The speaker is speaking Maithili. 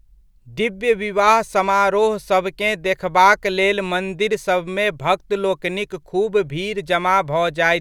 दिव्य विवाह समारोह सभकेँ देखबाक लेल मन्दिरसभमे भक्त लोकनिक खूब भीड़ जमा भऽ जाइत